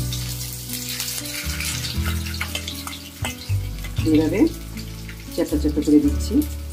এইভাবে চ্যাপটা চ্যাপটা করে দিচ্ছি